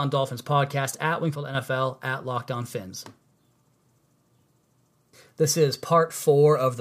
On Dolphins podcast at Wingfield NFL at Locked On Fins. This is part four of the